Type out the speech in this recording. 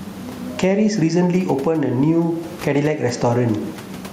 Clarice recently opened a new Chigenabe restaurant